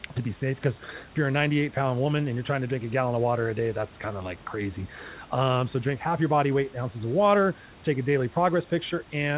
to be safe because if you're a 98 pound woman and you're trying to drink a gallon of water a day that's kind of like crazy um, so drink half your body weight in ounces of water take a daily progress picture and